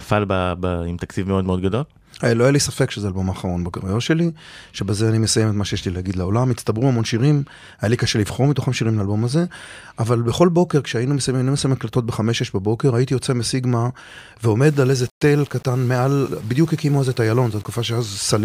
נפל ב, ב, עם תקציב מאוד מאוד גדול? אה, לא היה לי ספק שזה אלבום האחרון בקריירה שלי, שבזה אני מסיים את מה שיש לי להגיד לעולם. הצטברו המון שירים, היה לי קשה לבחור מתוכם שירים לאלבום הזה, אבל בכל בוקר, כשהיינו מסיימים, היינו מסיימים הקלטות בחמש-שש בבוקר, הייתי יוצא מסיגמה ועומד על איזה תל קטן מעל, בדיוק הקימו אז את איילון, זו תקופה שאז סללו